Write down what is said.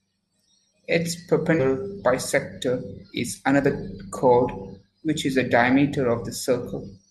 Its perpendicular bisector is another chord, which is a diameter of the circle.